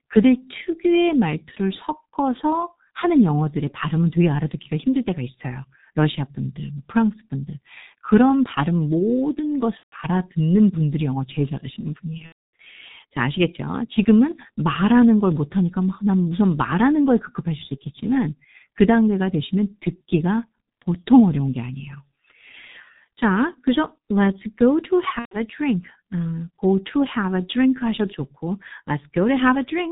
그들 특유의 말투를 섞어서 하는 영어들의 발음은 되게 알아듣기가 힘들 때가 있어요. 러시아 분들, 뭐 프랑스 분들. 그런 발음 모든 것을 알아듣는 분들이 영어 제일 잘하시는 분이에요. 자, 아시겠죠? 지금은 말하는 걸 못하니까 막난 우선 말하는 거에 급급하실 수 있겠지만 그 단계가 되시면 듣기가 보통 어려운 게 아니에요. 자, 그래서 let's go to a drink. 아, go to have a drink 하셔도 좋고 let's go to have a drink